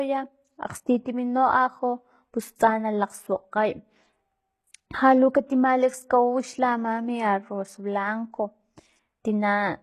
akgstitimi no ajo pus tsa nalakgsuakgay lhalu kati malakskawa uxla ama mi arroz blanco tina